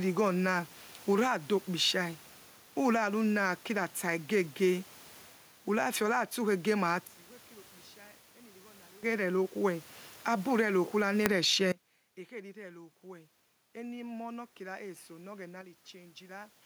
nai uradopienaia ura runakira saigege arafiefe orase ukhejemati ukhakiropisa emirigho na rekherénokuw abare rokura neretch ekaveri rerokher entemo nokirakhess noghenari chingera